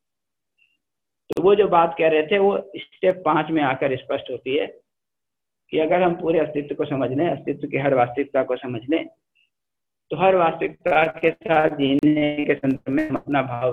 तो वो जो बात कह रहे थे वो स्टेप पांच में आकर स्पष्ट होती है कि अगर हम पूरे अस्तित्व को समझ लें अस्तित्व की हर वास्तविकता को समझ लें तो हर वास्तविकता के साथ जीने के संदर्भ में हम अपना भाव